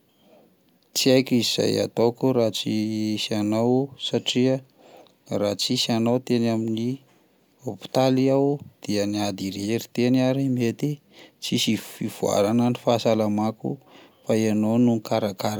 tsy aiko izay ataoko raha tsy hisy anao satria raha tsisy anao teny amin'ny hopitaly aho dia niady irery teny, ary mety tsisy fivoarana ny fahasalamako fa ianao no nikarakara